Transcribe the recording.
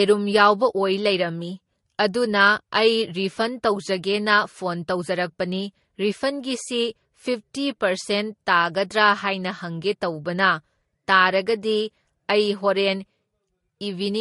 ꯌꯦꯔꯨꯝ ꯌꯥꯎꯕ ꯑꯣꯏ ꯂꯩꯔꯝꯃꯤ, ꯑꯗꯨꯅ ꯑꯩ ꯔꯤꯐꯟ ꯇꯧꯖꯒꯦꯅ ꯐꯣꯟ ꯇꯧꯖꯔꯛꯄꯅꯤ, ꯔꯤꯐꯟꯒꯤꯁꯤ ꯐꯤꯞꯇꯤ ꯄꯔꯁꯦꯟ ꯇꯥꯒꯗ꯭ꯔꯥ ꯍꯥꯏꯅ ꯍꯪꯒꯦ ꯇꯧꯕꯅ, ꯇꯥꯔꯒꯗꯤ ꯑꯩ ꯍꯧꯔꯦꯟ ꯏꯚꯤꯅꯤꯡꯗ